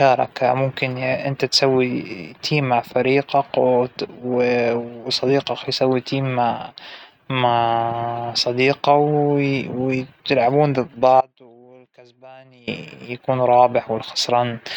وذهنك حاضر، يوم تلعبها بتزيد عندك مفردات ومعلومات، مختلفة هاى اللعبة، بتعجبنى كل اللعب اللى تشغل